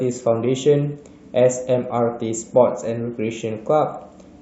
Foundation S M R T Sports and Recreation Club